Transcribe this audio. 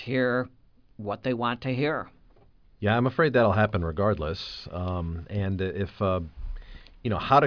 hear what they want to hear. Yeah, I'm afraid that'll happen regardless. Um, and if uh, you know how to